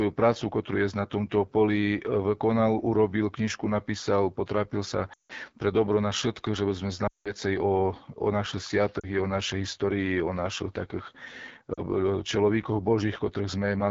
tvoju prácu, ktorú je na tomto poli e, vykonal, urobil, knižku napísal, potrápil sa pre dobro na všetko, že by sme znali vecej o, o našich siatech i o našej histórii, o našich takých čelovíkoch božích, ktorých sme mali